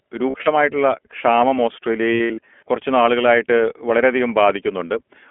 രൂക്ഷമായിട്ടുള്ള ക്ഷാമം ഓസ്ട്രേലിയയിൽ കുറച്ച് നാളുകളായിട്ട് വളരെയധികം ബാധിക്കുന്നുണ്ട്